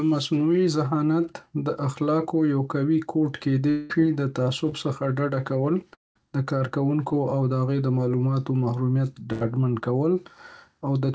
مصنوعي ذهانت د اخلاقو یو قوي کوډ کېدای شي د تعصب څخه ډډه کول، د کاروونکو او د هغوی د معلوماتو محرمیت ډاډمن کول، او د